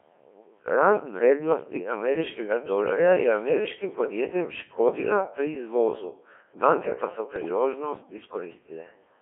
Rast vrednosti ameriškega dolarja je ameriškim podjetjem škodila pri izvozu, banke pa so priložnost izkoristile.